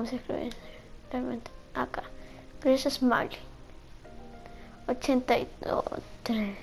se escribe realmente. Acá. Pero eso es Marley. 83.